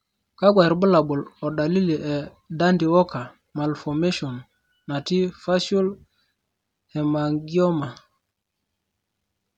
Kakwa irbulabol o dalili e Dandy Walker malformation natii facial hemangioma?